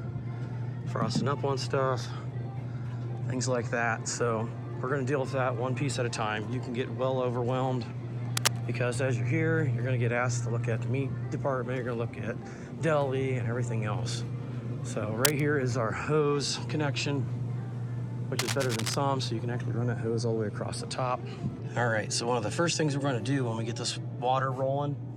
frosting up on stuff, things like that. So we're gonna deal with that one piece at a time. You can get well overwhelmed because as you're here, you're gonna get asked to look at the meat department, you're gonna look at deli and everything else. So right here is our hose connection which is better than some, so you can actually run that hose all the way across the top. All right, so one of the first things we're gonna do when we get this water rolling